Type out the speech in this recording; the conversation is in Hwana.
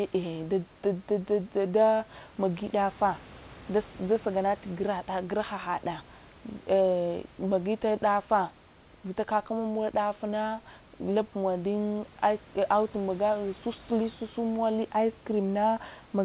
eh’ damage daffah tugurahada magi ta vitamin kadu dayun tu diff na lubyun dun outing susumowli ice cream na